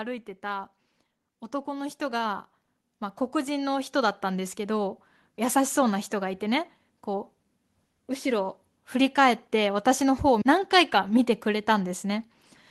歩いてた男の人が、まあ、黒人の人だったんですけど優しそうな人がいてねこう後ろ振り返って私の方を何回か見てくれたんですね。